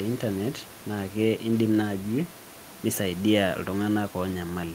internet na idim naaji, nisaidia iltunganak oonyamal,